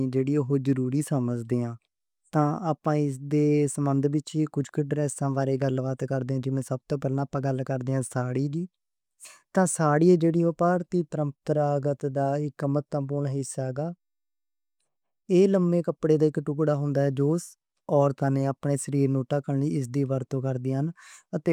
جاں نیں ضروری سمجھی جان دیاں نیں۔ تاں اپاں اس دے سمبندھ وچ کچھ ڈریساں بارے گَل بات کرانگے۔ میں سب توں پہلاں گَل کرانگا ساڑی دی۔ تاں ساڑی جیہڑی اے بھارتی پرمپراغت دا اک خاص انگ گنی جاندی اے۔ ایہہ لمبے کپڑے دا ٹکڑا ہوندا اے جس نوں عورتاں اپنے سریر نوں چھپاؤن لئی